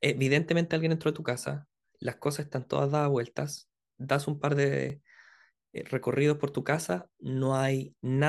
evidentemente alguien entró a tu casa, las cosas están todas dadas vueltas, das un par de eh, recorridos por tu casa, no hay nada